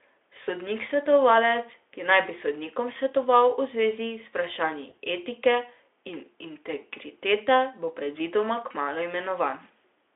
Sodnik svetovalec, ki naj bi sodnikom svetoval v zvezi z vprašanji etike in integritete, bo predvidoma kmalu imenovan.